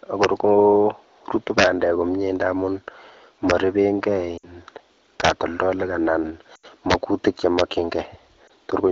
korutu bandek komnyee ndamun morebenkee katoldolik anan mokutik chemokyinkee, toor